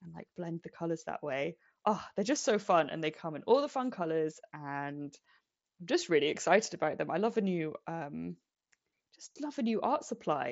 and like blend the colors that way oh they're just so fun and they come in all the fun colors and i'm just really excited about them i love a new um just love a new art supply